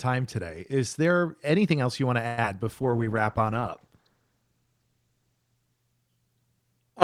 time today. Is there anything else you want to add before we wrap on up?